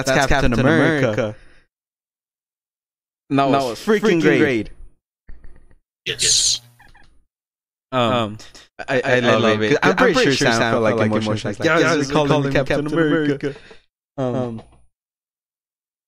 that's Captain America." And that was freaking great. Yes. Um, I, I love it because I'm pretty sure Sam felt like emotion is like yes they're calling me Captain America, um,